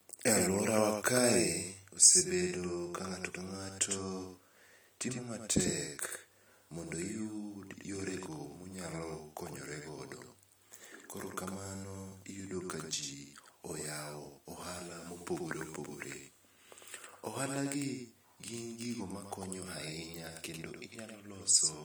E aluorawa kae osebedo ka ng'ato ka ng'ato temo matek mondo oyud yorego monyalo konyore godo. Koro kamano iyudo kaji oyawo ohala mopogore opogore. Ohalagi gin gigo makonyo ahinya kendo inyalo loso